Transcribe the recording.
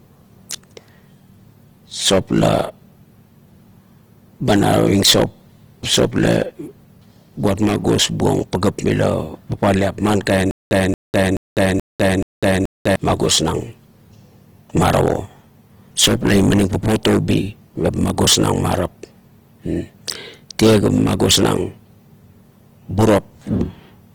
sop la buat magosbuong pagap mila papauliap man kain magosnang marap o. Sop la imaning papot o ubi la magosnang marap. tie ba magosnang burap,